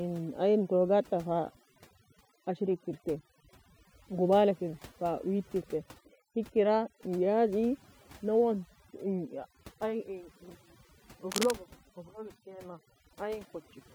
in aye toigad fa ashri kir goball anga fa wedkir tei. Hikera? En جهاز aie og logo eskena ayein koche doo